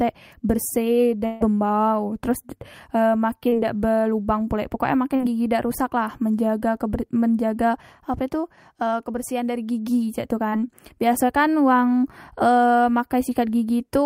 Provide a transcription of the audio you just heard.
berseh dak embau teros e makin dak berlubang pulek pokok e makin dak rusak lah menjaga keber menjaga ape tu e kebersihan dari gigi cak tu kan biasoe kan wang e pakai sikat gigi